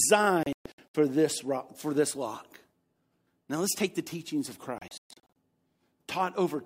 designed for this, rock, for this lock. Now let's take the teachings of Christ, taught over